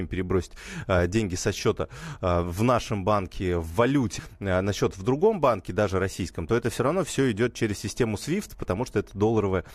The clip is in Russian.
перебросить деньги со счета в нашем банке в валюте на счет в другом банке, даже российском, то это все равно все идет через систему SWIFT, потому что это долларовая,